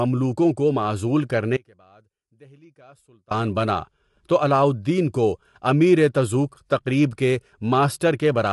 مملوکوں کو معزول کرنے سلطان بنا تو علاؤالدین کو امیرِ تزوک تقریب کے ماسٹر کے برابر